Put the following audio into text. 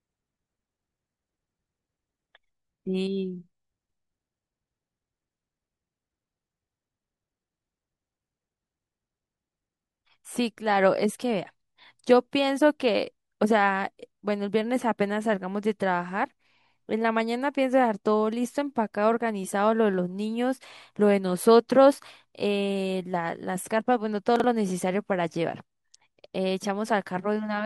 Sí. Sí, claro, es que vea, Yo pienso que, o sea, eh, bueno, el viernes apenas salgamos de trabajar. En la mañana pienso dejar todo listo, empacado, organizado, lo de los niños, lo de nosotros, eh, la- las carpas, bueno, todo lo necesario para llevar eh, echamos al carro de una